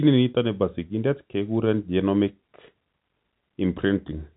Ginit nitok nebo sigindet keguren genomic imprinting